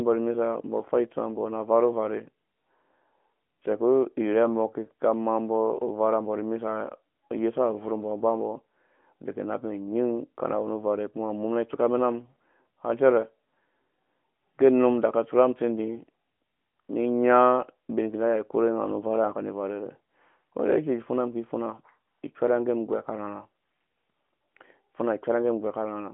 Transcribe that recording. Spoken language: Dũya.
mbɔ ni imesa umbɔ afai ituwa mbɔ na avarhu verhe utseku irhembɔ aka aka amambɔ uvarhambɔ ni imesa ayɛsa abvuur mbɔ abambɔ udaga unapmɛn unying akana wuru uvarhe ukuma umum ina itsuka mɛ nanum har ucɛrɛ. ingge unum adaka tsuru wa umum utsĩdĩ umi inya ubin iki iya kore nga nu varhe na unga aka ani ivarɛ, already ipfuna mun ikipfuna ikwɛrha ngge umum ugwɛɛ aka arharha ipfuna ha ikwɛrangge umum ugwɛ aka rharhã